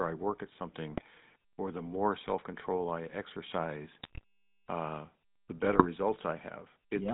i work at something or the more self-control i exercise uh, the better results i have it's, yeah.